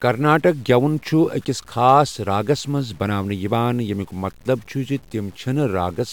کرناٹک گٮ۪وُن چھُ ٲکِس خاص راگس منٛز بناونہٕ یِوان ییٚمیُک مطلب چھُ زِ تِم چھِنہٕ راگس